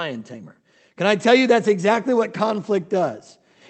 lion tamer. Can I tell you that's exactly what conflict does?